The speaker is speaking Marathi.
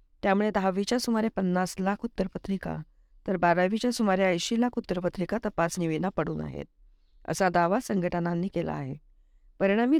त्यामुळे दहावीच्या सुमारे पन्नास लाख उत्तरपत्रिका तर बारावीच्या सुमारे ऐंशी लाख उत्तरपत्रिका तपासणीविना पडून आहेत असा दावा संघटनांनी केला आहे परिणामी